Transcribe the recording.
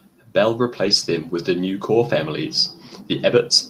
Bell replaced them with the new core families, the Abbotts